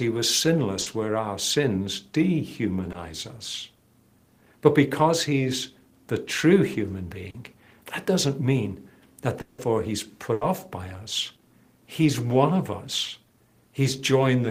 he was sinless where our sins dehumanize us. But because he's the true human being, that doesn't mean that therefore he's put off by us. He's one of us. He's joined the